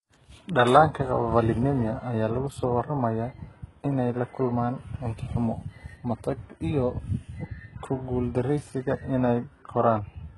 Dhallaanka qaba valinemia ayaa lagu soo waramayaa inay la kulmaan cunto xumo, matag, iyo ku guuldareysiga inay koraan.